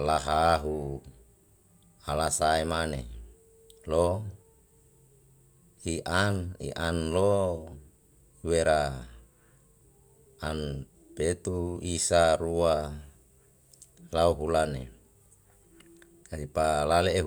ala hahu ala sae mane lo i an i an lo wera an petu isa rua lau hulane ripalale ehu